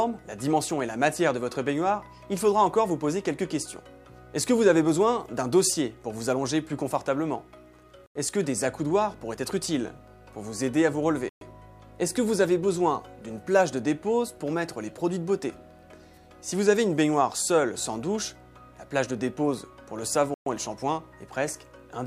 la dimension et la matière de votre baignoire, il faudra encore vous poser quelques questions. Est-ce que vous avez besoin d'un dossier pour vous allonger plus confortablement Est-ce que des accoudoirs pourraient être utiles pour vous aider à vous relever est-ce que vous avez besoin d'une plage de dépose pour mettre les produits de beauté Si vous avez une baignoire seule sans douche, la plage de dépose pour le savon et le shampoing est presque